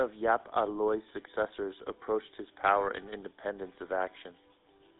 of Yap Ah Loy's successors approached his power and independence of action.